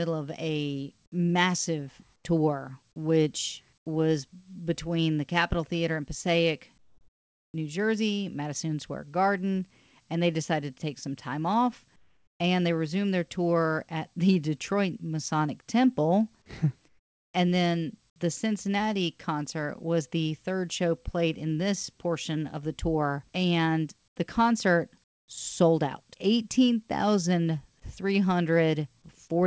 middle of a massive tour which was between the Capitol Theater in Passaic, New Jersey, Madison Square Garden, and they decided to take some time off and they resumed their tour at the Detroit Masonic Temple. and then the Cincinnati concert was the third show played in this portion of the tour, and the concert sold out. 18,348